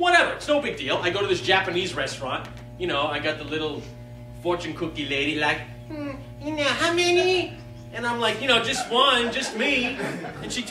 Whatever, it's no big deal. I go to this Japanese restaurant. You know, I got the little fortune cookie lady like, hmm, you know, how many? And I'm like, you know, just one, just me. And she